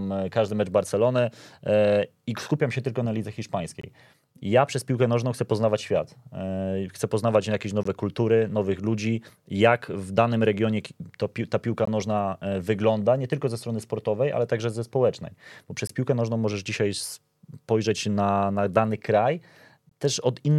e, każdy mecz Barcelony e, i skupiam się tylko na lidze hiszpańskiej. Ja przez piłkę nożną chcę poznawać świat. E, chcę poznawać jakieś nowe kultury, nowych ludzi, jak w danym regionie to, ta piłka nożna wygląda, nie tylko ze strony sportowej, ale także ze społecznej. Bo przez piłkę nożną możesz dzisiaj spojrzeć na, na dany kraj, też od innej